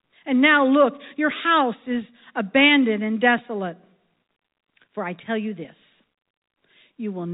And now look, your house is abandoned and desolate. For I tell you this you will